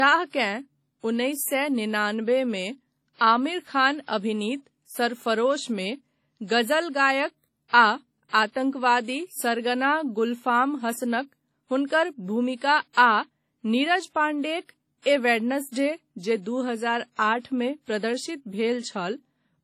शाहकेँ उन्नैस सए निनानबे मे आमिर खान अभिनीत सरफरोशमे गजल गायक आ आतंकवादी सरगना गुलफाम हसनक हुनकर भूमिका आ नीरज पाण्डेक 'ए वेडनेस्डे' जे दू हजार आठमे प्रदर्शित भेल छल,